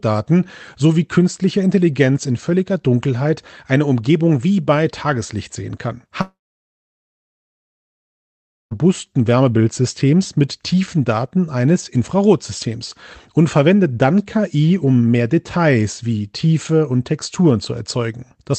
sowie künstlicher Intelligenz in völliger Dunkelheit eine Umgebung wie bei Tageslicht sehen kann. robusten Wärmebildsystems mit tiefen Daten eines Infrarotsystems und verwendet dann KI, um mehr Details wie Tiefe und Texturen zu erzeugen. Das